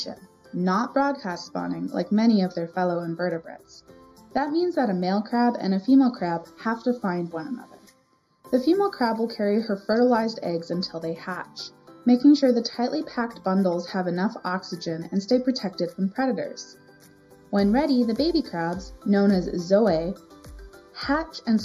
not broadcast spawning like many of their fellow invertebrates. That means that a male crab and a female crab have to find one another. The female crab will carry her fertilized eggs until they hatch, making sure the tightly packed bundles have enough oxygen and stay protected from predators. When ready, the baby crabs, known as zoe, hatch and